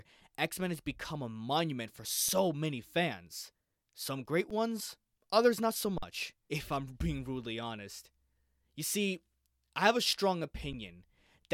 X Men has become a monument for so many fans. Some great ones, others not so much, if I'm being rudely honest. You see, I have a strong opinion